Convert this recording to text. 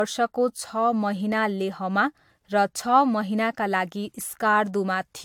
वर्षको छ महिना लेहमा र छ महिनाका लागि स्कार्दूमा थियो।